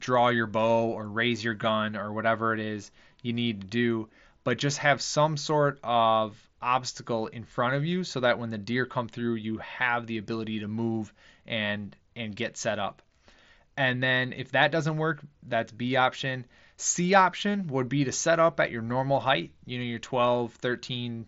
draw your bow or raise your gun or whatever it is you need to do, but just have some sort of obstacle in front of you so that when the deer come through, you have the ability to move and and get set up. And then if that doesn't work, that's B option. C option would be to set up at your normal height, you know, your 12, 13,